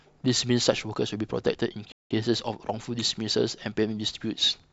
this means such workers will be protected in cases of wrongful dismissals and payment disputes